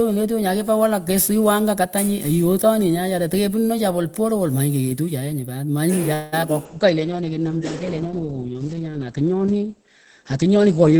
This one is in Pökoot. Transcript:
kiyuni leh tyonyayh kipah walak kiingiswah katanyih aitoninyah achara tekepunuchah weluporah waluh maanyih kikeyehtuchah yeh nguh pat maanyih mitecheeyah kokay lenyonih kinamchah keyh lenyonih ngoh kakonyedenyah akh nyonih akh anyonih koyagh